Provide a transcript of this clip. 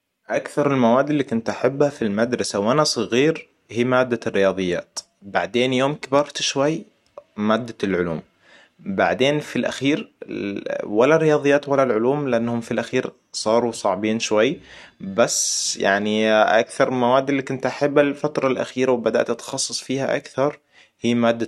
أكثر المواد اللي كنت أحبها في المدرسة وأنا صغير هي مادة الرياضيات. بعدين يوم كبرت شوي مادة العلوم. بعدين في الأخير ولا الرياضيات ولا العلوم لأنهم في الاخير صاروا صعبين شوي. بس يعني أكثر المواد اللي كنت أحبها الفترة الأخيره وبدأت اتخصص فيها اكثر هي مادة